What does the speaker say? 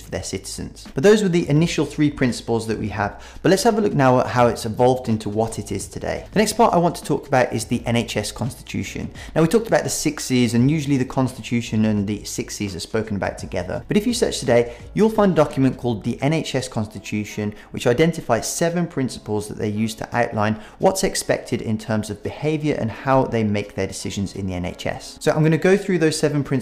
for their citizens. But those were the initial three principles that we have, but let's have a look now at how it's evolved into what it is today. The next part I want to talk about is the NHS Constitution. Now we talked about the six C's and usually the Constitution and the six C's are spoken about together. But if you search today, you'll find a document called the NHS Constitution, which identifies seven principles that they use to outline what's expected in terms of behavior and how they make their decisions in the NHS. So I'm gonna go through those seven